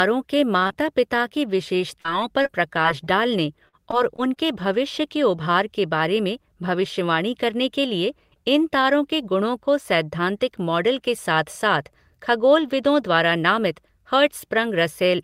तारों के माता पिता की विशेषताओं पर प्रकाश डालने और उनके भविष्य के उभार के बारे में भविष्यवाणी करने के लिए, इन तारों के गुणों को सैद्धांतिक मॉडल के साथ साथ खगोलविदों द्वारा नामित हर्ट्ज़स्प्रंग रसेल